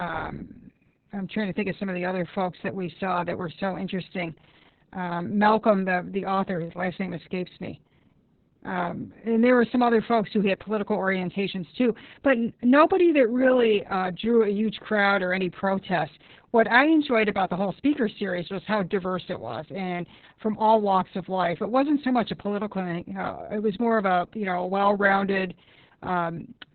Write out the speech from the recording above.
um, I'm trying to think of some of the other folks that we saw that were so interesting. Um, Malcolm, the, the author, his last name escapes me. Um, and there were some other folks who had political orientations too, but n- nobody that really uh, drew a huge crowd or any protests. What I enjoyed about the whole speaker series was how diverse it was, and from all walks of life. It wasn't so much a political thing; uh, it was more of a you know well-rounded. Um,